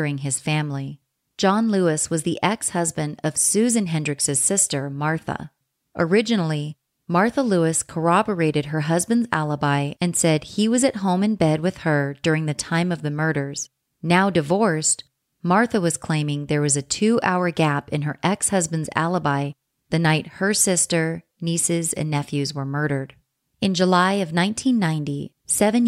his family. John Lewis was the ex husband of Susan Hendricks' sister, Martha. Originally, Martha Lewis corroborated her husband's alibi and said he was at home in bed with her during the time of the murders. Now divorced, Martha was claiming there was a two hour gap in her ex husband's alibi the night her sister, nieces, and nephews were murdered. In July of 1990, seven